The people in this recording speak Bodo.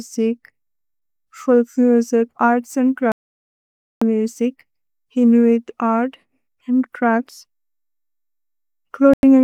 Music. Folk music. Arts and crafts. Music. Inuit art and crafts. Clothing